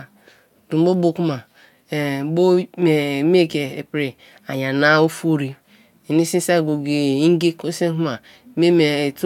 tombo bo kma bo eehn bo me ke-i pri, a nyana-a ofori, ini sin saki go-go-e, i-ngi i sin kma mei mei me i tuo